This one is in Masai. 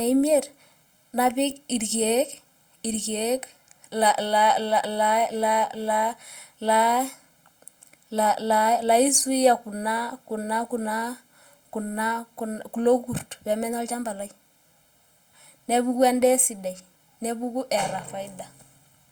eneimiet napik irkeek, laisuuya kulo kurt pee menya olchampa lai.